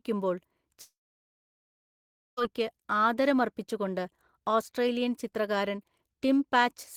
പിക്കാസോയ്ക്ക് ആദരമര്‍പ്പിച്ചുകൊണ്ട്‌ ഓസ്‌ട്രേലിയൻ ചിത്രകാരൻ Tim patch